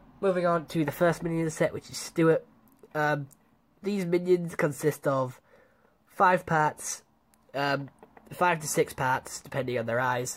Moving on to the first minion of the set, which is Stuart. Um, these minions consist of five parts, um, five to six parts, depending on their eyes,